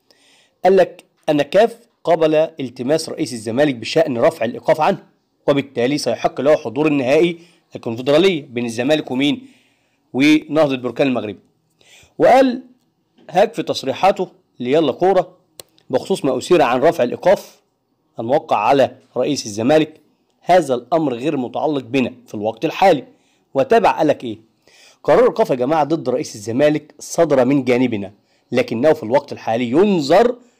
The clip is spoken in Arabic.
قال لك ان كاف قبل التماس رئيس الزمالك بشأن رفع الإيقاف عنه وبالتالي سيحق له حضور النهائي الكونفدرالية بين الزمالك ومين ونهضة بركان المغرب وقال هاج في تصريحاته ليلا كورة بخصوص ما أثير عن رفع الإيقاف الموقع على رئيس الزمالك هذا الأمر غير متعلق بنا في الوقت الحالي وتابع قالك إيه قرار إيقاف يا جماعة ضد رئيس الزمالك صدر من جانبنا لكنه في الوقت الحالي ينظر